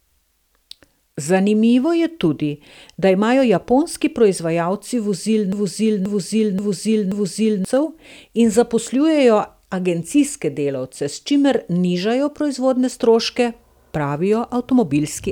Zanimivo je tudi, da imajo japonski proizvajalci vozil delavcev in zaposlujejo agencijske delavce, s čimer nižajo proizvodnje stroške, pravijo avtomobilski